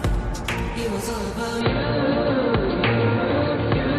It was all about you